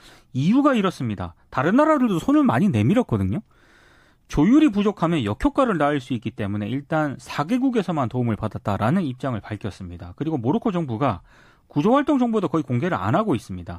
이유가 이렇습니다. 다른 나라들도 손을 많이 내밀었거든요. 조율이 부족하면 역효과를 낳을 수 있기 때문에 일단 4개국에서만 도움을 받았다라는 입장을 밝혔습니다. 그리고 모로코 정부가 구조활동 정보도 거의 공개를 안 하고 있습니다.